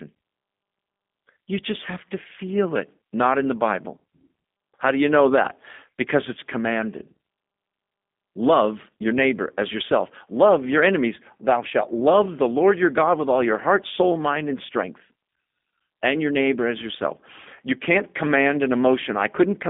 You just have to feel it, not in the Bible. How do you know that? Because it's commanded. Love your neighbor as yourself. Love your enemies. Thou shalt love the Lord your God with all your heart, soul, mind, and strength and your neighbor as yourself. You can't command an emotion. I couldn't